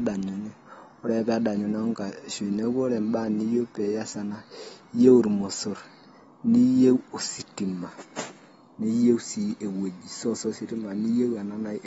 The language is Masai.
ometadanyunye ore ake pedanyunye neaku kashui, neaku ore imbaa niyeu pias ena, iyeu ilmosor, iyeu ositima, niyeu source ositima, niyeu